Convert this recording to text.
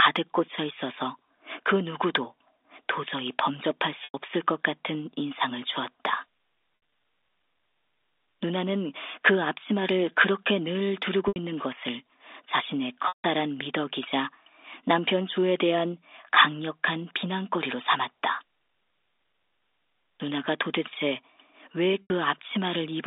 가득 꽂혀 있어서 그 누구도 도저히 범접할 수 없을 것 같은 인상을 주었다. 누나는 그 앞치마를 그렇게 늘 두르고 있는 것을 자신의 커다란 미덕이자 남편 조에 대한 강력한 비난거리로 삼았다. 누나가 도대체 왜 그 앞치마를 입어야